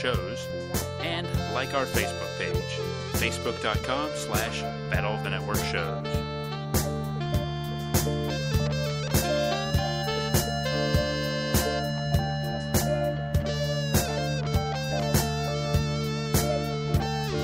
and like our Facebook page, facebook.com slash Battle of the Network Shows.